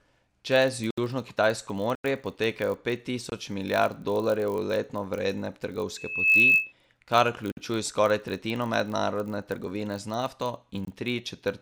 Čez Južnokitajsko morje potekajo pet tisoč milijard dolarjev letno vredne trgovske poti, kar vključuje skoraj tretjino mednarodne trgovine z nafto in tri